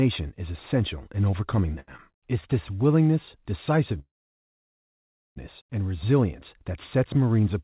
is essential in overcoming them. It's this willingness, decisiveness, and resilience that sets Marines